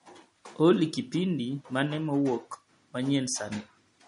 Olly kipindi mane mowuok manyien sani